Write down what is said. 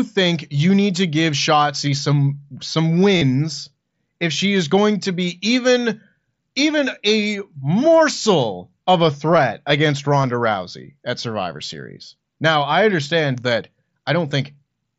think you need to give Shotzi some some wins if she is going to be even even a morsel of a threat against Ronda Rousey at Survivor Series. Now, I understand that I don't think